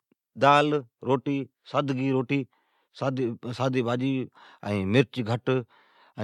دال روٹی، سادی روٹی سادگی روٹی، سادا ساگ، مرچ گھٹ